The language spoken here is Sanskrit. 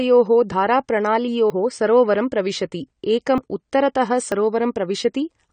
धाराप्रणालीयोः सरोवरं प्रविशति, एकं उत्तरतः सरोवरं प्रविशति,